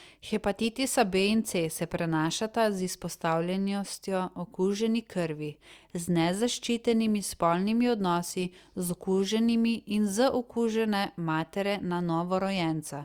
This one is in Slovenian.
Hepatitisa B in C se prenašata z izpostavljenostjo okuženi krvi, z nezaščitenimi spolnimi odnosi z okuženimi in z okužene matere na novorojenca.